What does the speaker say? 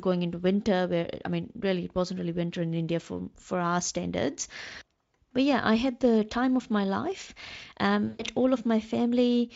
going into winter. Where I mean, really, it wasn't really winter in India for for our standards but yeah, I had the time of my life, um, met all of my family,